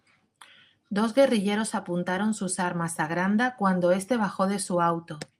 Dos guerrilleros apuntaron sus armas a Granda cuando este bajó de su auto.